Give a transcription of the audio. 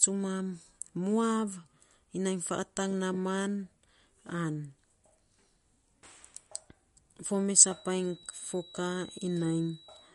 tsumam, muav, iny fa atang naaman an fo mes a painy foka iny nai